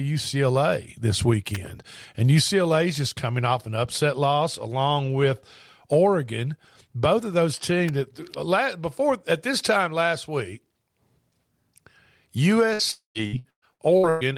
UCLA this weekend. And UCLA is just coming off an upset loss along with Oregon. Both of those teams that before at this time last week, USC, Oregon,